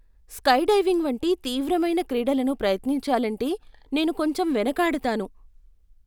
Skydiving వంటి తీవ్రమైన క్రీడలను ప్రయత్నించాలంటే నేను కొంచెం వెనుకాడతాను.